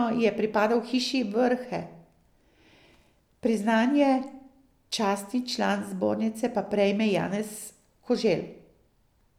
je pripadel hiši Vrhe, priznanje častni član zbornice pa prejme Janez Koželj.